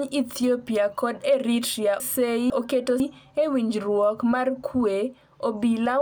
Ethiopia kod Eritrea oketo sei e winjruok mar kwe Obila